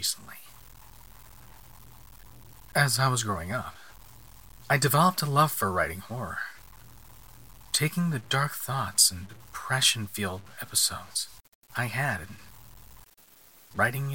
recently. As I was growing up, I developed a love for writing horror taking the dark thoughts and depression filled episodes I had and writing